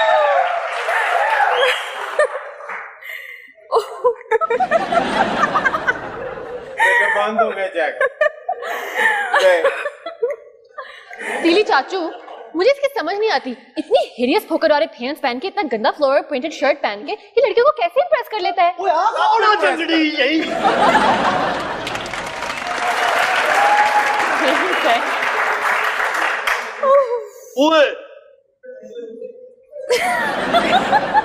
तो बंद हो गए जैक टीली चाचू मुझे इसकी समझ नहीं आती इतनी हिरियस फोकर वाले पेंट्स पहन के इतना गंदा फ्लोर प्रिंटेड शर्ट पहन के ये लड़कियों को कैसे इंप्रेस कर लेता है ओए आ यही ओए